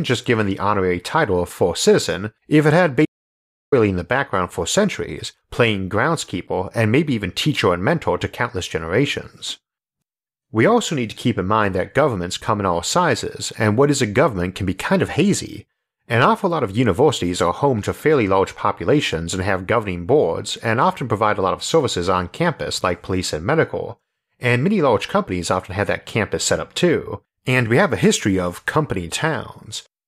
just given the honorary title of full citizen, if it had basically toiling in the background for centuries, playing groundskeeper and maybe even teacher and mentor to countless generations. We also need to keep in mind that governments come in all sizes, and what is a government can be kind of hazy, an awful lot of universities are home to fairly large populations and have governing boards and often provide a lot of services on campus like police and medical, and many large companies often have that campus set up too, and we have a history of company towns.